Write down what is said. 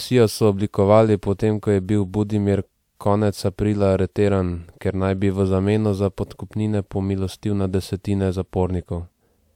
komisijo so oblikovali, potem ko je bil Budimir konec aprila aretiran, ker naj bi v zameno za podkupnine pomilostil na desetine zapornikov.